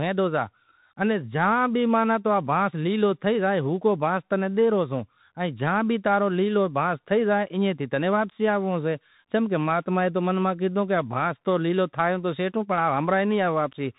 جیکو بھی سئے ہنبالشے پسے ایوا نمونے تے پسے چوڈنہں سال بنواس آئے واپسی